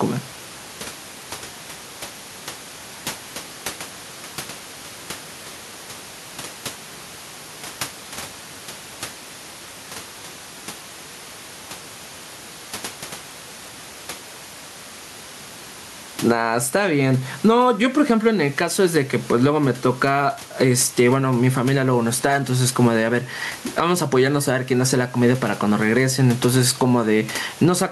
comer? Nah, está bien. No, yo por ejemplo en el caso es de que pues luego me toca, este, bueno, mi familia luego no está, entonces como de, a ver, vamos a apoyarnos a ver quién hace la comida para cuando regresen, entonces como de, nos